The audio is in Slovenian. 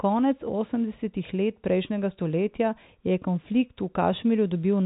Konec osemdesetih let prejšnjega stoletja je konflikt v Kašmirju dobil